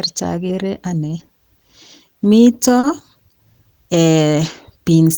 chagere ane mito pinsik